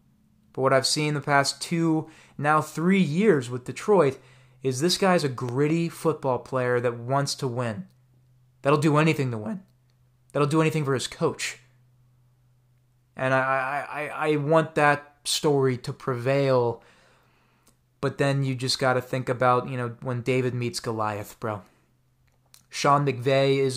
But what I've seen the past two, now three years with Detroit is this guy's a gritty football player that wants to win. That'll do anything to win. That'll do anything for his coach. And I, I, I want that story to prevail. But then you just got to think about, you know, when David meets Goliath, bro. Sean McVay is